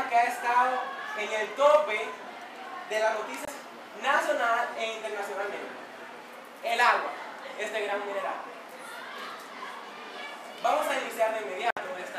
que ha estado en el tope de las noticias nacional e internacionalmente. El agua, este gran mineral. Vamos a iniciar de inmediato esta